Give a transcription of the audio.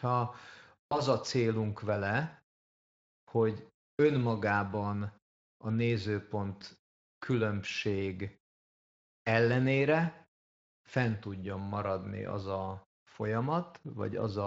hogyha az a célunk vele, hogy önmagában a nézőpont különbség ellenére fent tudjon maradni az a folyamat, vagy az